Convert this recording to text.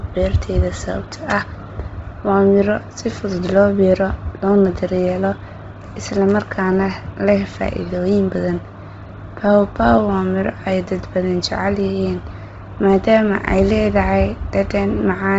beertayda sababtoo ah waa miro si fudud loo beero loona daryeelo isla markaana leh faa’iidooyin badan. Papaw waa miro ay dad badani jecel yihiin maadaama ay leedahay dhadhan macaan